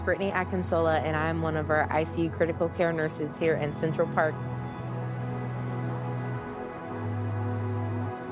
Brittany Akinsola, and I'm one of our ICU critical care nurses here in Central Park.